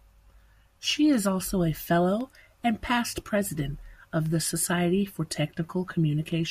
She is also a fellow and past president of the Society for Technical Communication.